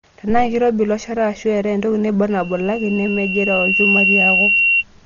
Tenaa keiroobi iloshata eshuu etae entoki naibor nabulaki nemejira olchumati akuu.